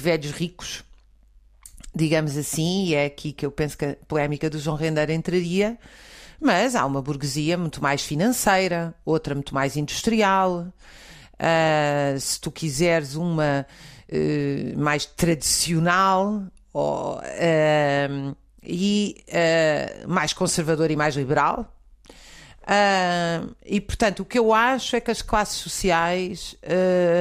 velhos ricos, digamos assim, e é aqui que eu penso que a polémica do João Render entraria. Mas há uma burguesia muito mais financeira, outra muito mais industrial. Uh, se tu quiseres uma uh, mais tradicional, ou, uh, e uh, mais conservador e mais liberal. Uh, e portanto, o que eu acho é que as classes sociais.